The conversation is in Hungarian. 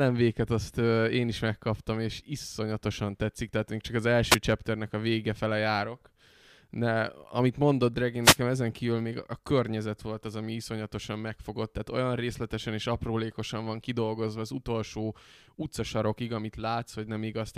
LMV-ket azt ö, én is megkaptam, és iszonyatosan tetszik, tehát még csak az első chapternek a vége fele járok, de amit mondott Dregin nekem ezen kívül még a környezet volt az, ami iszonyatosan megfogott, tehát olyan részletesen és aprólékosan van kidolgozva az utolsó utcasarokig, amit látsz, hogy nem igaz.